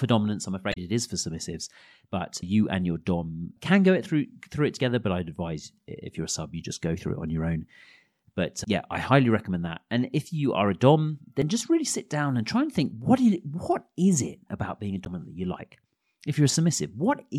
for dominance, I'm afraid. It is for submissives, but you and your dom can go it through through it together. But I'd advise if you're a sub, you just go through it on your own. But yeah, I highly recommend that. And if you are a dom, then just really sit down and try and think what is it, what is it about being a dominant that you like? If you're a submissive, what